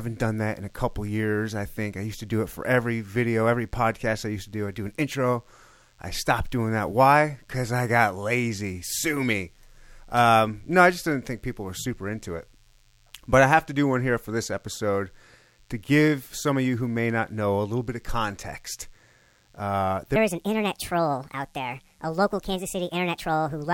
haven't done that in a couple years, I think. I used to do it for every video, every podcast I used to do. I do an intro. I stopped doing that. Why? Because I got lazy. Sue me. Um, no, I just didn't think people were super into it. But I have to do one here for this episode to give some of you who may not know a little bit of context. Uh, there is an internet troll out there a local Kansas City internet troll who